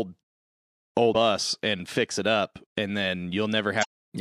old bus and fix it up. And then you'll never have Yeah.